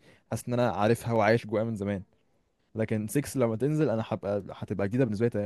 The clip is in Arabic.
حاسس ان انا عارفها وعايش جواها من زمان لكن 6 لما تنزل انا هبقى هتبقى جديده بالنسبه لي